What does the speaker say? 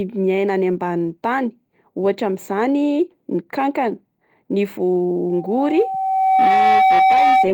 biby miaina any ambanin'ny tany, ohatra amin'izany ny kankana ny vô ngory, ny vôtay izay